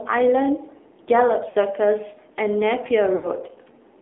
Island Gallop Circus and Napier Road